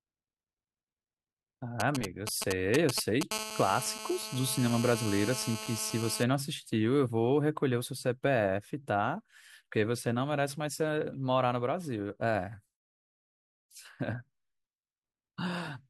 Ah, amigo, eu sei, eu sei clássicos do cinema brasileiro, assim, que se você não assistiu, eu vou recolher o seu CPF, tá? Porque você não merece mais ser- morar no Brasil. É,